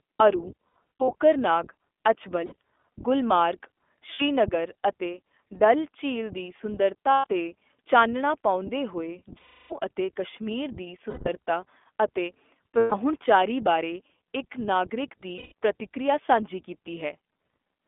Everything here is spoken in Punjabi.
ਅਰੂ, ਕੋਕਰਨਾਗ, ਅਛਬਲ, ਗੁਲਮਰਗ, ਸ੍ਰੀਨਗਰ ਅਤੇ ਡੱਲ ਝੀਲ ਦੀ ਸੁੰਦਰਤਾ ਤੇ ਚਾਨਣਾ ਪਾਉਂਦੇ ਹੋਏ ਅਤੇ ਕਸ਼ਮੀਰ ਦੀ ਸੁੰਦਰਤਾ ਅਤੇ ਪ੍ਰਾਹੁਣਚਾਰੀ ਬਾਰੇ ਇੱਕ ਨਾਗਰਿਕ ਦੀ ਪ੍ਰਤੀਕਿਰਿਆ ਸਾਂਝੀ ਕੀਤੀ ਹੈ।